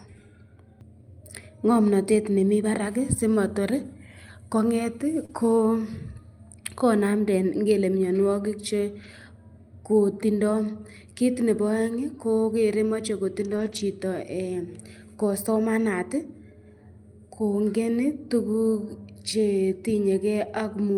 ngomnatet nemi barak simator konamden ingele mnyanwakik che kotindo kit nebo aeng, kogere mache kotindo chito ,kosomanat kongen tukuk chetinyeken ak